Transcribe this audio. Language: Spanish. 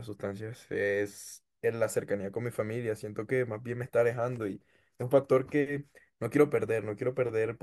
sustancias, es en la cercanía con mi familia. Siento que más bien me está alejando y es un factor que no quiero perder. No quiero perder